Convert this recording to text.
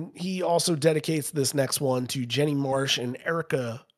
he also dedicates this next one to Jenny Marsh and Erica